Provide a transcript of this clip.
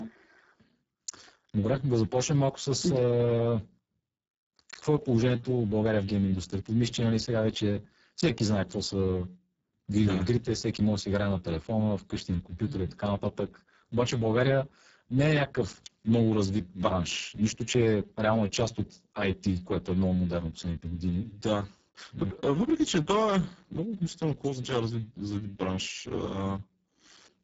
Добре, да започнем малко с а, какво е положението в България в гейм индустрията. Мисля, че нали, сега вече всеки знае какво са видеоигрите, да. всеки може да си играе на телефона, вкъщи на компютъра и така нататък. Обаче България не е някакъв много развит бранш. Нищо, че реално е част от IT, което е много модерно последните години. Да. Въпреки, че то е много относително кол за джара, за бранш.